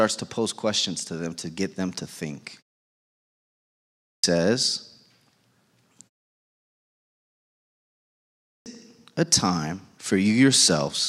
starts to pose questions to them to get them to think. says, a time for you yourselves